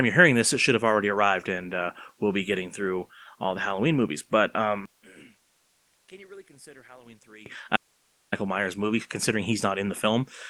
you're hearing this, it should have already arrived, and uh, we'll be getting through all the Halloween movies. But um, can you really consider Halloween 3 Michael Myers movie, considering he's not in the film?